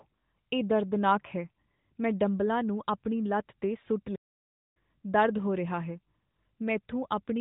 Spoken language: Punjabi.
ਇਹ ਦਰਦਨਾਕ ਹੈ। ਮੈਂ ਡੰਬਲਾਂ ਨੂੰ ਆਪਣੀ ਲੱਤ 'ਤੇ ਸੁੱਟ ਦਰਦ ਹੋ ਰਿਹਾ ਹੈ। ਮੈਂਥੋਂ ਆਪਣੀ